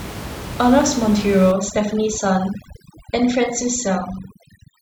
Ernest Monteiro Stefanie Sun and Francis Seow